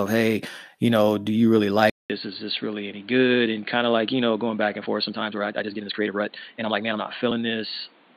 hey, you know, do you really like this? Is this really any good? And kind of like, you know, going back and forth sometimes where I, I just get in this creative rut and I'm like, man, I'm not feeling this